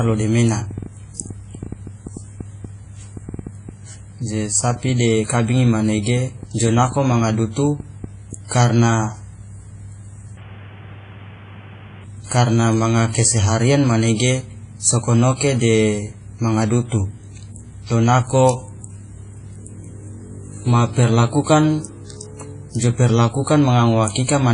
lo demena je sapi de kabingi manege jo nako manga dutu karna karna manga keseharian manege sokonoke de manga dutu lo nako ma perlakukan jo perlakukan manga ngoaka kika